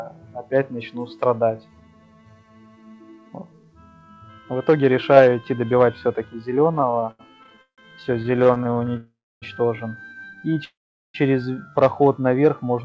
опять начну страдать. В итоге решаю идти добивать все-таки зеленого. Все, зеленый уничтожен. И через проход наверх можно